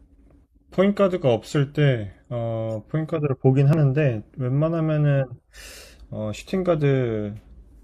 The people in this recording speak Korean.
포인트가드가 없을 때 어, 포인트가드를 보긴 하는데 웬만하면은 어, 슈팅가드를